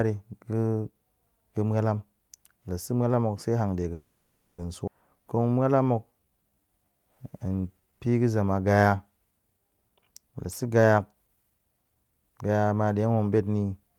yi ga̱ mualam, la sa̱ mualam hok se hanɗe ga̱n swa, nkong mualam hok, hen pi ga̱ zem a gaya, la sa̱ gaya, gaya ma ɗe hoom bet na̱ yi,